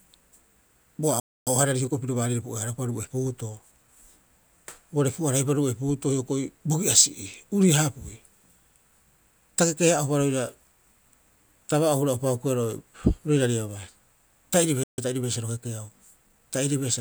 boa'ooharari hioko'i piro barire pu'ahaupa Ru'e Puutoo. Uare pu'aharaiupa Ru'e Puutoo hioko'i bogi'asi'ii uria hapui. Ta kekehaa'upa roira ta oohura'upa hukuiaa roirariaba ta'iribehe, ta'iribehe sa ro kekeau ta'iribehe sa